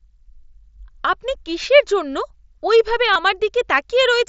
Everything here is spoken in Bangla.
আপনি কিসের জন্য ওইভাবে আমার দিকে তাকিয়ে রয়েছেন